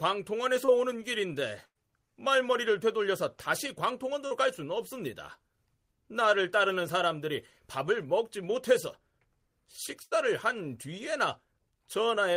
광통원에서 오는 길인데 말머리를 되돌려서 다시 광통원으로 갈 수는 없습니다. 나를 따르는 사람들이 밥을 먹지 못해서 식사를 한 뒤에나 전하의